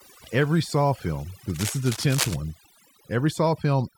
every Saw film, because this is the 10th one, every Saw film